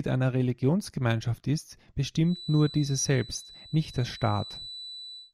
einer Religionsgemeinschaft ist, bestimmt nur diese selbst, nicht der Staat.